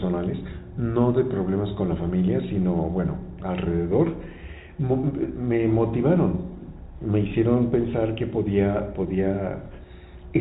personales, no de problemas con la familia, sino, bueno, alrededor, mo- me motivaron me hicieron pensar que podía, podía